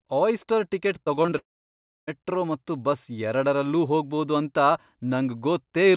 oyster ticket ತಗೊಂಡ್ರೆ metro ಮತ್ತು bus ಎರಡರಲ್ಲೂ ಹೊಗ್ಬೋದು ಅಂತ ನಂಗ್ ಗೊತ್ತೇ